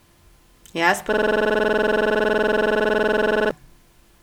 Jaz pa